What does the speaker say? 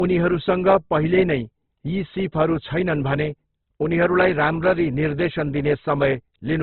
उनीहरूसँग पहिले नै यी सिपहरू छैनन् भने, उनीहरूलाई राम्ररी निर्देशन दिने समय